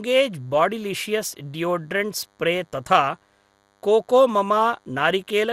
engage bodylicious deodorant spray तथा कोकोममा नारिकेलक्षीरम्